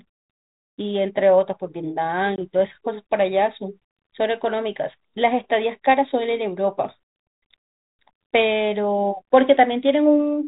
y entre otras, pues Vietnam y todas esas cosas para allá son, son económicas. Las estadías caras son en Europa, pero porque también tienen un,